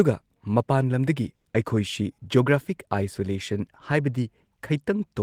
ꯑꯗꯨꯒ ꯃꯄꯥꯟ ꯂꯝꯗꯒꯤ ꯑꯩꯈꯣꯏꯁꯤ ꯖꯣꯒ꯭ꯔꯥꯐꯤꯛ ꯑꯥꯏꯁꯣꯂꯦꯁꯟ ꯍꯥꯏꯕꯗꯤ ꯈꯩꯇꯪ